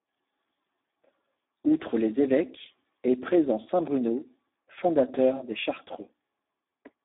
Outre les évêques, est présent Saint Bruno, fondateur des Chartreux.